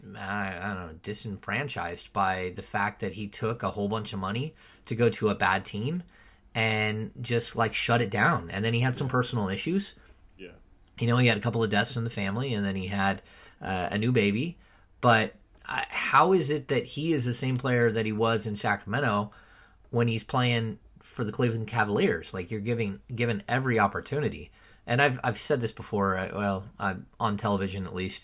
I don't know disenfranchised by the fact that he took a whole bunch of money to go to a bad team and just like shut it down. And then he had some personal issues. Yeah, you know, he had a couple of deaths in the family, and then he had uh, a new baby. But uh, how is it that he is the same player that he was in Sacramento when he's playing for the Cleveland Cavaliers? Like you're giving given every opportunity. And I've I've said this before. Uh, well, I'm uh, on television at least.